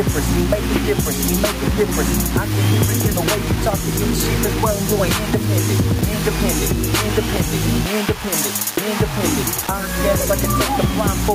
difference, make a difference, make a difference. I can hear it in the way you talk to you a sheep as well, and you ain't independent.